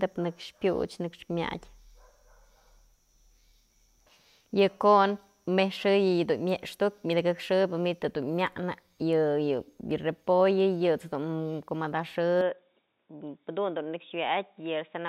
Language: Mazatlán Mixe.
n]ëx pyuch, myadë, yë kon mët'sëyë yëdun myëxtuk, myë tëkëk xëbë manyt jedun myat'në, yë repollo yët's dun ku madax xëja jadun dun nëx wa'atyë, yë